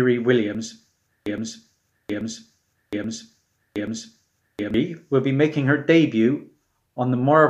Riri Williams, Riri will be making her debut on the Marvel